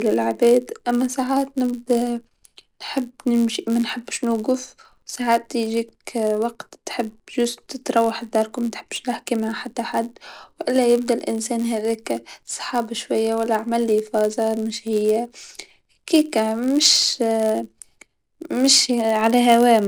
للعباد أما ساعات نبدا نحب نمشي منحبش نوقف، ساعات يجيك وقت تحب يرك تروح لداركم ماتحبش تحكي مع حتى حد و إلا يبدا الإنسان هذاكا صحاب شويا و لا عملي فازار ومش هي، هاكيكا مش، مش على هوام